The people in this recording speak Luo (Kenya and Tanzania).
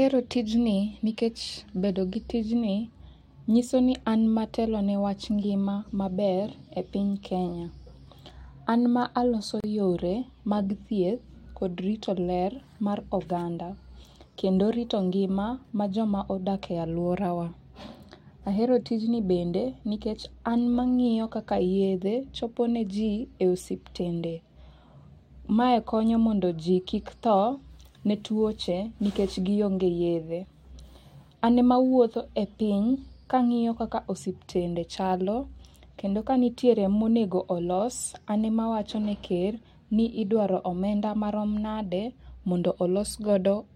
Ahero tijni nikech bedo gi tijni nyiso ni an matelo ne wach ngima maber e piny kenya. An ma aloso yore mag thieth mag kod rito ler mar oganda kendo rito ngima ma jomodak e aluorawa. Ahero tijni bende nikech an mang'iyo kaka yedhe chopo ne jii e osiptende. Mae konyo mondo jii kik tho ne tuoche nikech gionge yedhe . An mawuotho e piny kang'iyo kaka osiptende chalo kendo ka nitiere monego olos an mawacho ne ker ni idwaro omenda marom nade mondo olos godo